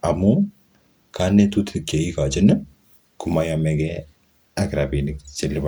amu kanetutik che kikochin, komayamegee ak rabinik che lipani.